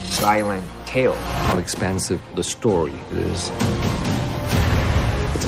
violent tale. How expansive the story is. It's